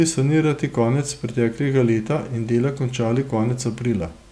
sanirati konec preteklega leta in dela končali konec aprila.